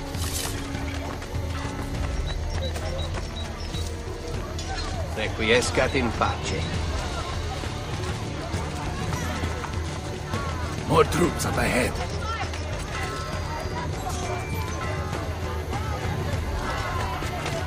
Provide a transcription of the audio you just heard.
ne in pace. More troops up ahead.